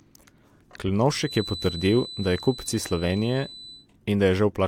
Klenovšek je potrdil, da je kupec iz Slovenije in da je že